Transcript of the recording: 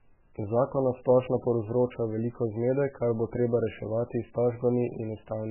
Zakon na splošno povzroča veliko zmede, kar bo treba reševati s tožbami in ustavnimi